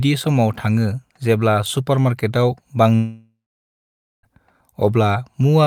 बिदि समाव थाङो जेब्ला सुपरमार्केटाव बानद्राय अब्ला मुवा